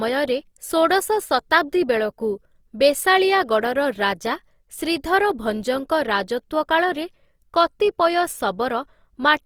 ସମୟରେ ଷୋଡ଼ଶ ଶତାବ୍ଦୀ ବେଳକୁ ବେଶାଳିଆଗଡ଼଼ର ରାଜା ଶ୍ରୀଧର ଭଞ୍ଜଙ୍କ ରାଜତ୍ୱ କାଳରେ କତିପୟ ଶବର ମାଟି